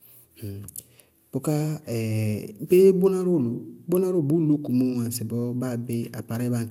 bʋká béé bʋʋ róó loó? Bʋná róó loó kumóoó wá ŋsɩ bɔɔ báa béé apaarɛɩ báa